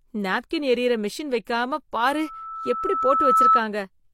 Napkin எரியிற machine வைக்காமப் பாரு எப்படி போட்டு வெச்சிருக்காங்க?